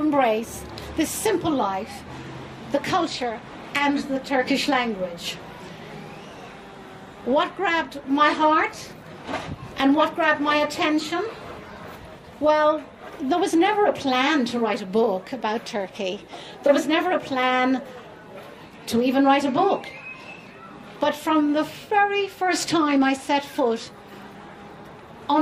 embrace the simple life, the culture, and the Turkish language. What grabbed my heart and what grabbed my attention? Well, there was never a plan to write a book about Turkey. There was never a plan to even write a book. But from the very first time I set foot on